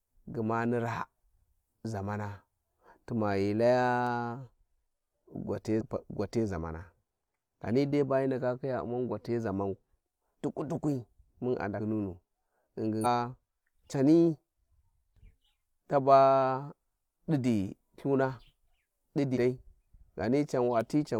gma ni raa zamana, tuma ghi laya gwate zamana ghani dai ba hi ndaka khiya u`man gwate zaman tukwi tukwi mun a ndaka nginunu, ghingm cani tabdidi Ithuna, didi ghidai ghanican wa ti ca